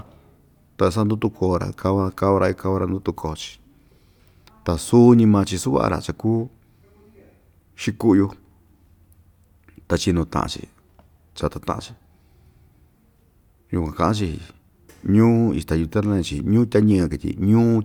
ta sandutukoo‑ra kava kava‑ra ikavaa‑ra nu tuko‑chi ta suñi maa‑chi suva'a‑ra cha kuu xiku'yu ta chinu ta'an‑chi chata ta'an‑chi yukuan ka'an‑chi ñuu ixtayutla nañi‑chi ñuu tyañɨɨ ketyi ñuu